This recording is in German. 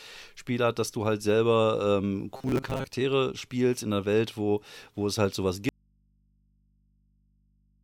Spielart, dass du halt selber ähm, coole Charaktere spielst in einer Welt, wo, wo es halt sowas